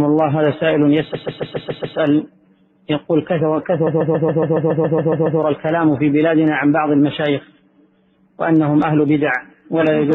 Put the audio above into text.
الله هذا سائل يسأل يقول كثر كثر الكلام في بلادنا عن بعض المشايخ وأنهم أهل بدع ولا يجوز